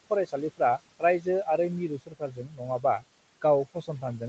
फरायसालिफ्रा रायजो आरो मिरु सोरखारजों नङाबा गाव फसंथानजों